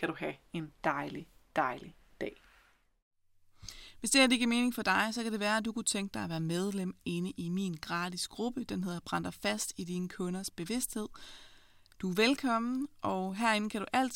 Kan du have en dejlig, dejlig dag. Hvis det her det giver mening for dig, så kan det være, at du kunne tænke dig at være medlem inde i min gratis gruppe. Den hedder Brænder fast i dine kunders bevidsthed. Du er velkommen, og herinde kan du altid